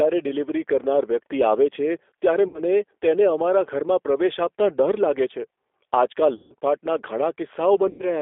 જ્યારે ડિલિવરી કરનાર વ્યક્તિ આવે છે, ત્યારે મને તેને અમારા ઘરમાં પ્રવેશ આપતાં ડર લાગે છે. આજકાલ લૂંટફાટના ઘણા કિસ્સાઓ બની રહ્યા